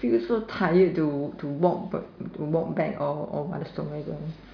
feel so tired to to walk to walk back or or what so ever